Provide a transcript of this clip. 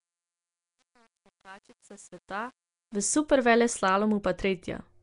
Štajerka je vodilna smukačica sveta, v superveleslalomu pa tretja.